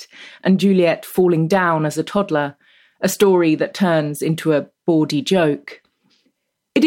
and Juliet falling down as a toddler, a story that turns into a bawdy joke